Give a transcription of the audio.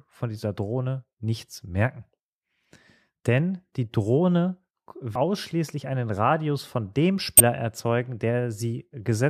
von dieser Drohne nichts merken. Denn die Drohne wird ausschließlich einen Radius von dem Spieler erzeugen, der sie gesetzt